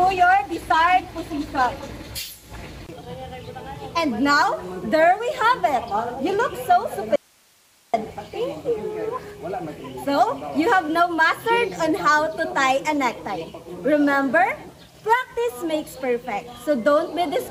to your desired position. And now, there we have it. You look so sophisticated. So, you have now mastered on how to tie a necktie. Remember, practice makes perfect. So don't be